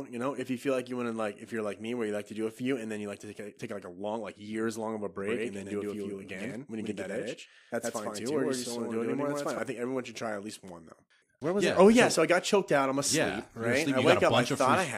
you know if you feel like you want to like if you're like me where you like to do a few and then you like to take, a, take like a long like years long of a break and then do a few again when you get that itch that's fine too or you just don't want to do it anymore that's fine i think everyone should try at least one though where was yeah, it? Oh yeah, so, so I got choked out. I'm asleep. Yeah, right. Asleep. I wake up. I thought free, I had